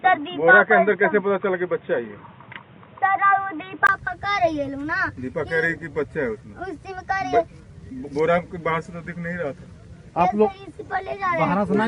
sir Deepa बोरा के अंदर कैसे पता चला कि बच्चा ये सर वो दीपा पका रही है ना दीपा कह रही बच्चा है उसमें उसी में रही बोरा बाहर से तो दिख नहीं रहा था आप लोग बहाना